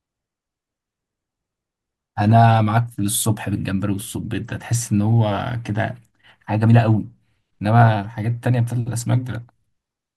انا معاك في الصبح بالجمبري والصبيط ده تحس ان هو كده حاجه جميله قوي انما الحاجات التانية بتاعت الاسماك ده لأ.